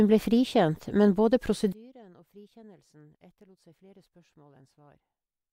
Hun ble frikjent, men både prosedyren og frikjennelsen etterlot seg flere spørsmål enn svar.